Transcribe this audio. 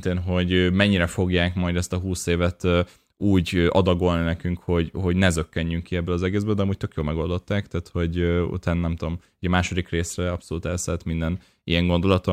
hogy mennyire fogják majd ezt a 20 évet úgy adagolni nekünk, hogy, hogy ne zökkenjünk ki ebből az egészből, de amúgy tök jól megoldották, tehát hogy utána nem tudom, a második részre abszolút elszállt minden ilyen gondolatom,